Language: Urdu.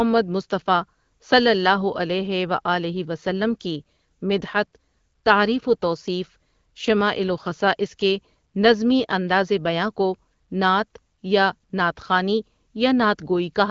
محمد مصطفیٰ صلی اللہ علیہ و آلہ و سلم کی مدحت، تعریف و توصیف، شمائل و خصائص کے نظمی اندازِ بیاں کو نعت یا نعت خوانی یا نعت گوئی کہا